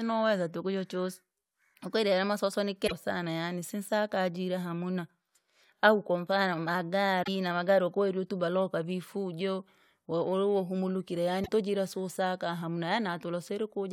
sino uwezo tuku chochosi, kwakweri yaramasoso nikero sana yaani sinsaka jira hamuna. Au komfano magari namagari ukweri utuba loka vifujo, we uri wahumulukire yaani muto jira suisaka hamuina, yani natulo siirikuja